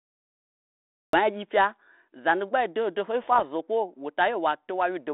yikwoge nyagyi pya zanugbai doho dohoi nfwa zokwo wotwye wa to wa wyi